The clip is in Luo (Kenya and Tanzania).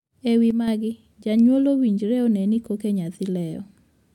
E wii magi, janyuol owinjore onee ni koke nyathi leyo.